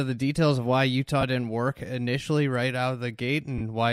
the details of why Utah didn't work initially right out of the gate, and why it